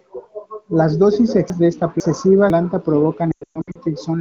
Las dosis excesivas de esta planta provoca el vómito y son